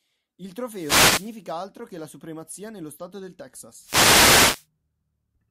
Il trofeo non significa altro che la supremazia nello Stato del Texas.